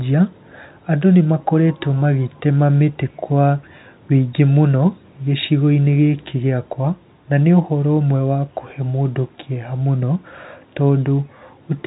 andũ nĩ makoretwo magĩtema mĩtĩ kwa wĩingĩ mũno, gĩcigo-inĩ gĩkĩ giakwa. Na nĩ ũhoro ũmwe wa kũhe mũndũ kĩeha mũno, tondũ